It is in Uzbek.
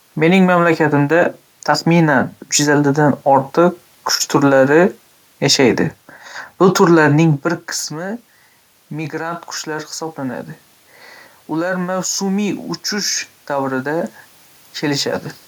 Mening mamlakatimda taxminan uch yuz ellikdan ortiq qush turlari yashaydi, bu turlarning bir qismi migrant qushlar hisoblanadi, ular mavsumiy uchish davrida kelishadi.